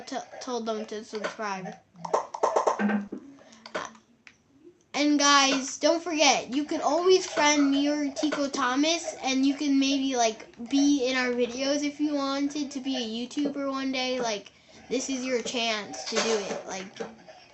told them to subscribe. And guys, don't forget, you can always friend me or Tico Thomas, and you can maybe like be in our videos if you wanted to be a YouTuber one day. Like, this is your chance to do it. Like,